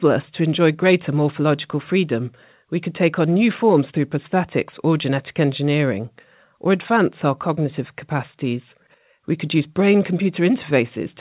us to enjoy greater morphological freedom. We could take on new forms through prosthetics or genetic engineering, or advance our cognitive capacities. We could use brain computer interfaces to